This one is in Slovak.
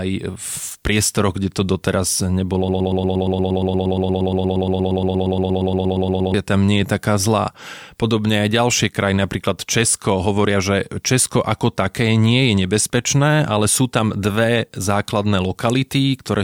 v priestoroch, kde to doteraz nebolo tam nie je taká zlá. Podobne aj ďalšie krajiny, napríklad Česko, hovoria, že Česko ako také nie je nebezpečné, ale sú tam dve základné lokality, ktoré